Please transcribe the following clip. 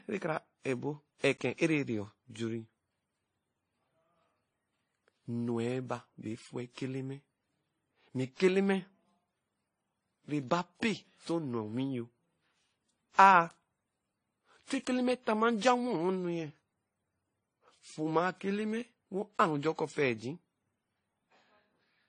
nekara a-ebo, a-eke ereri-o jun. no-e ba bɛ efue ɛka Eleme. Mɛ eka Eleme reba pɛ sɛ no-e onwi yo. E-aa. chu ɛka eleme tama nja wɛ onu yɛ. Fuma-a ɛka Eleme, wɛ aru ajo ẹka ofeji.